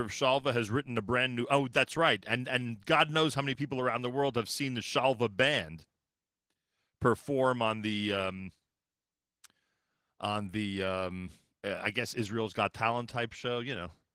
of Shalva, has written a brand new. Oh, that's right, and and God knows how many people around the world have seen the Shalva band perform on the um, on the um, eh, I guess Israel's Got Talent type show. You know,